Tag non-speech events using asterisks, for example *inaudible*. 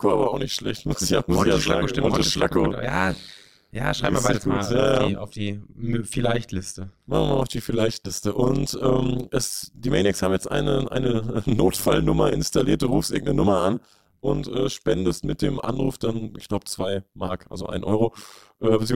aber auch nicht schlecht, muss ich ja, muss Monte ich ja Schlacko, sagen. Stimmt, Monte, Monte Schlacko. Schlacko. Ja, ja, schreiben wir beides mal ja, auf, die, auf die Vielleicht-Liste. Machen wir mal auf die Vielleicht-Liste. Und ähm, es, die Maniacs haben jetzt eine, eine *laughs* Notfallnummer installiert. Du rufst irgendeine Nummer an und äh, spendest mit dem Anruf dann, ich glaube, zwei Mark, also ein Euro. Äh,